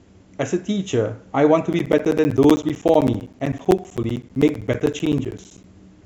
as a teacher I want to be better than those before me and hopefully make better changes